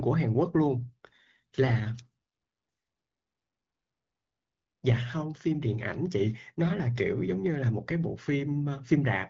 của Hàn Quốc luôn là Dạ không, phim điện ảnh chị Nó là kiểu giống như là một cái bộ phim ờ, phim rạp